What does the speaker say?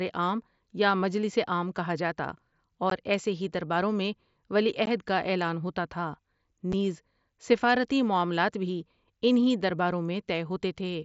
دربارعام یا مجلس عام کہا جاتااور ایسے ہی درباروں میں ولیعہد کا اعلان ہوتا تھا، نیز سفارتی معاملات بھی ان ہی درباروں میں طے ہوتے تھے.